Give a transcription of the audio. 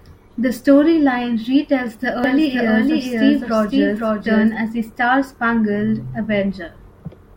The storyline re-tells the early years of Steve Rogers' turn as the Star-Spangled Avenger.